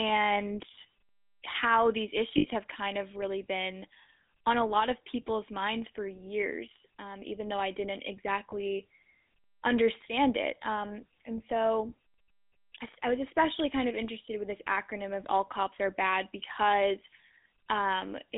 and how these issues have kind of really been on a lot of people's minds for years, um, even though I didn't exactly understand it. Um, and so I was especially kind of interested with this acronym of all cops are bad because um,